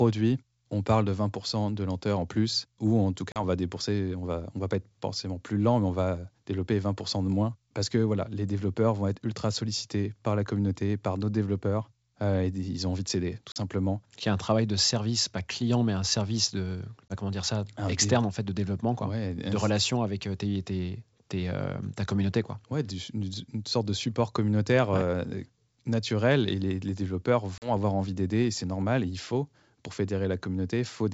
produit, on parle de 20% de lenteur en plus, ou en tout cas, va débourser, on va, on va pas être forcément plus lent, mais on va développer 20% de moins. Parce que voilà, les développeurs vont être ultra sollicités par la communauté, par nos développeurs, euh, et ils ont envie de céder, tout simplement. Qui a un travail de service, pas client, mais un service de, pas comment dire ça, externe en fait, de développement, quoi. de relation avec euh, euh, ta communauté, quoi. Ouais, une sorte de support communautaire naturel, et les, les développeurs vont avoir envie d'aider, et c'est normal, et il faut pour fédérer la communauté, faut